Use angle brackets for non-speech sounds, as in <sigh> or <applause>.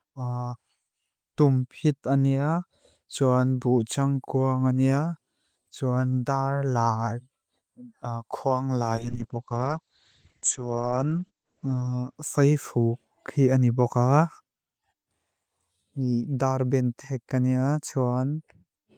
<hesitation> túm pít ányá, cháwan bú cháng kwang ányá, cháwan dár lái, kwang lái ányipoká. Cháwan <hesitation> sáifu kí ányipoká, dár bíntek ányá, cháwan